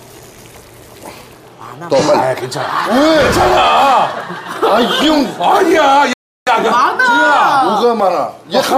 더 빨리. 아, 괜찮아. 왜? 괜찮아. 아, 이 형, 아니야, 야, 야, 준현아. 뭐가 많아. 얘 어?